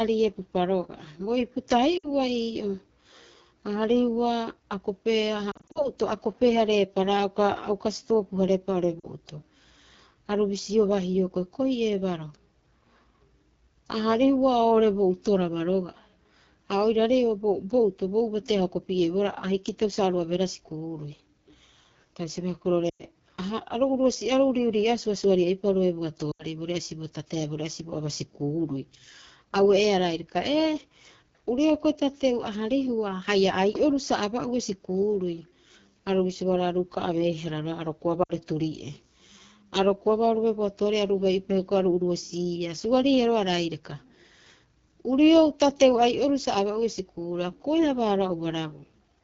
hariepupa roga'a. Bo ipu tahi'ua ii'oo. A harihua a kopeea, ha bo uto a kope- hareepa roga'a, a uka a uka sitoopu- hareepa oo'ore bo uto. Aru bisiobaa hioko'i, koi'ee baroo, a harihua oo'ore bo utoraba roga'a. Ha oiraarei o bo uto, bo ubate a hoko pi'eebohara, ha hikitau sa aru abeehara sikuurui. Ta bisioba hioko'i roo'ore, ha aru uruu'osiia aru uri'urii'oea suasuari'ai pita oru bai bo atoarei bo re'asi bo tate haia bo re'asi bo aba sikuurui. A ue'eea rairaka, ee, uriou hioko'i tateu a harihua, haia ai'oruu sa aba'ue sikuurui. Aru bisiobaa roga'a aru uka abeehara. A arokoabaa oo'ore turi'ee. A arokoaba oru bai bo atoarei, aru bai'upa hioko'i aru uruu'osiia. A suariia roga'a rairaka. Uriou tateu ai'oruu sa aba'ue sikuurui. A koeabaa roga'a o ubarabuu.